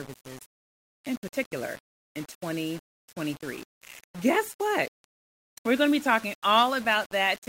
services in particular in 2023? Guess what? We're going to be talking all about that